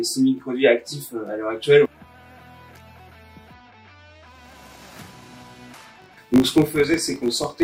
6 000 produits actifs à l'heure actuelle. Donc ce qu'on faisait, c'est qu'on sortait